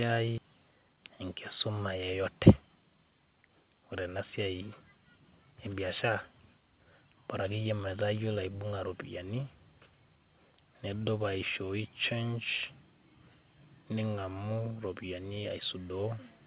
siai enkisuma yeyote .ore ena siai ebiashara bora akeyie metaa iyiolo aibunga iropiyiani ,nidupaishooi change, ningamu iropiyiani aisudoo